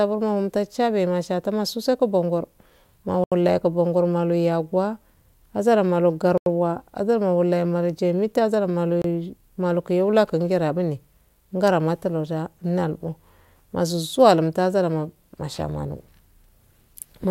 tuburma muta chabe masha tuma su sekubongor mawullayegu bongor malu yagua azara malu garwa azara malu llaye cheyimeta azara malu mulugu yola kunjera bune nganama tudoda malu masu su alumta azara ma mashamalum